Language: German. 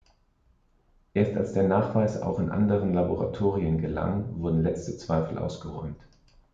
Erst als der Nachweis auch in anderen Laboratorien gelang, wurden letzte Zweifel ausgeräumt.